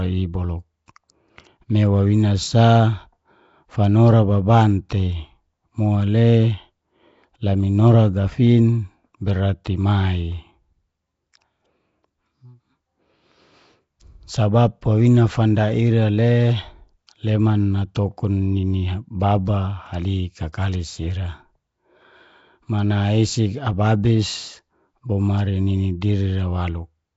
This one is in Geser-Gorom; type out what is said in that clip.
i boluk. Me wawina sa fanora baban tei, mole naminora gafin berati ma i. sabab wawina fanda ira le leman natokun nini baba, halik, kakali si ira, mana isik ababis bo mari nini diri a waluk.